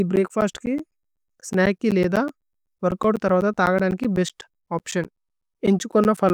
Breakfast കി snack കി ലേധ വോര്ക് ഓഉത്। തരവദ തഗദനി കി ബേസ്ത് ഓപ്തിഓന് ഏന്ഛുകോന്ന।